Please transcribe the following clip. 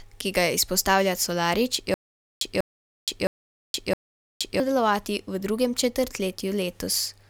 ki ga izpostavlja Colarič, je delovati v drugem četrtletju letos.